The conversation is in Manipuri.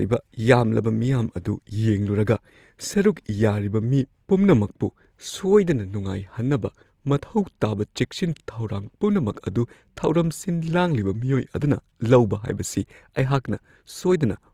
ꯌꯥꯝꯂꯕ ꯃꯤꯌꯥꯝ ꯑꯗꯨ ꯌꯦꯡꯂꯨꯔꯒ, ꯁꯔꯨꯛ ꯌꯥꯔꯤꯕ ꯃꯤ ꯄꯨꯝꯅꯃꯛꯄꯨ ꯁꯣꯏꯗꯅ ꯅꯨꯡꯉꯥꯏꯍꯟꯅꯕ ꯃꯊꯧ ꯇꯥꯕ ꯆꯦꯛꯁꯤꯟ ꯊꯧꯔꯥꯡ ꯄꯨꯝꯅꯃꯛ ꯑꯗꯨ ꯊꯧꯔꯝ ꯁꯤꯟ-ꯂꯥꯡꯂꯤꯕ ꯃꯤꯑꯣꯏ ꯑꯗꯨꯅ ꯂꯧꯕ ꯍꯥꯏꯕꯁꯤ ꯑꯩꯍꯥꯛꯅ ꯁꯣꯏꯗꯅ